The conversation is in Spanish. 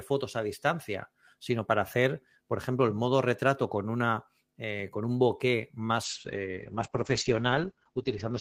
fotos a distancia, sino para hacer, por ejemplo, el modo retrato con, una, eh, con un bokeh más, eh, más profesional utilizando